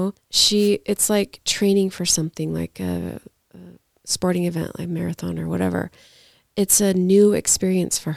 she it's like training for something like a, a, sporting event like marathon or whatever it's a new experience for